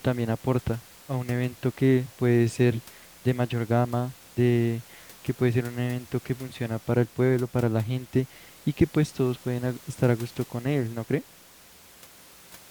también aporta a un evento que puede ser de mayor gama, de que puede ser un evento que funciona para el pueblo, para la gente y que pues todos pueden a- estar a gusto con él, ¿no cree?